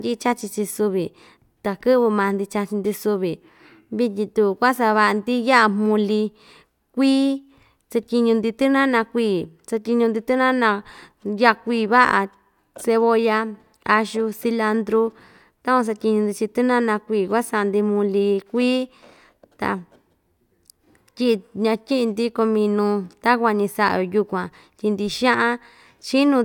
randɨꞌɨ chachi‑chi suvi ta kɨꞌvɨ maa‑ndi chachi‑ndi suvi vityin tuku kuasavaꞌa‑ndi yaꞌa muli kui satyiñu‑ndi tɨnana kui satyiñu‑ndi tɨnana yaꞌa kui vaꞌa cebolla axu cilantru takuan satyiñu‑ndi chiꞌin tɨnana kui kuaꞌa saꞌa‑ndi muli kui ya tyi ñatyiꞌ‑ndico cominu takuan‑ñi saꞌa‑yo yukuan tyiꞌi‑ndi xaꞌan chinu